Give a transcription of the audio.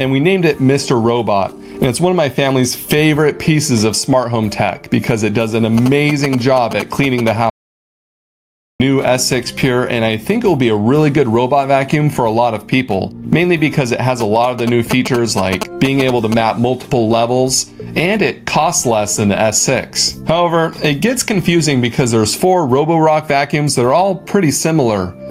and we named it Mr. Robot. And it's one of my family's favorite pieces of smart home tech because it does an amazing job at cleaning the house. new S6 Pure, and I think it'll be a really good robot vacuum for a lot of people, mainly because it has a lot of the new features like being able to map multiple levels and it costs less than the S6. However, it gets confusing because there's four Roborock vacuums that are all pretty similar.